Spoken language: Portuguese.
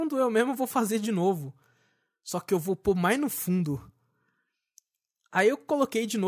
doeu mesmo, eu vou fazer de novo. Só que eu vou pôr mais no fundo. Aí eu coloquei de